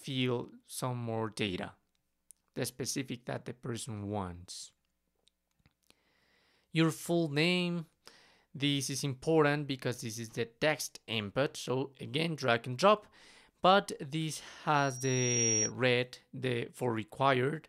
fill some more data, the specific that the person wants. Your full name, this is important because this is the text input, so again drag and drop, but this has the red the for required,